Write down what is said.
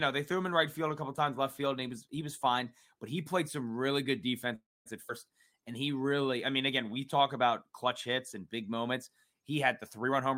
know, they threw him in right field a couple times, left field, and he was he was fine. But he played some really good defense at first, and he really, I mean, again, we talk about clutch hits and big moments. He had the three run home